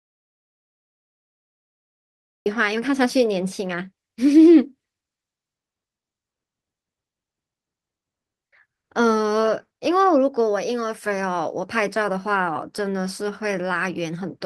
欢，因为看上去年轻啊。呃，因为如果我婴儿肥哦，我拍照的话哦，真的是会拉远很多